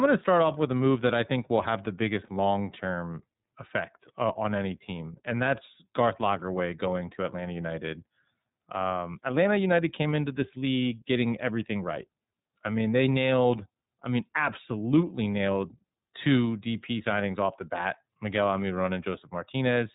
going to start off with a move that I think will have the biggest long term effect uh, on any team, and that's Garth Lagerwey going to Atlanta United. Um, Atlanta United came into this league getting everything right. I mean, they nailed, I mean, absolutely nailed two DP signings off the bat Miguel Almiron and Josef Martinez.